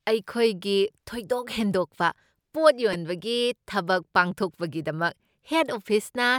ꯑꯩꯈꯣꯏꯒꯤ ꯊꯣꯏꯗꯣꯛ ꯍꯦꯟꯗꯣꯛꯄ ꯄꯣꯠ ꯌꯣꯟꯕꯒꯤ ꯊꯕꯛ ꯄꯥꯡꯊꯣꯛꯄꯒꯤꯗꯃꯛ ꯍꯦꯗ ꯑꯣꯐꯤꯁꯅ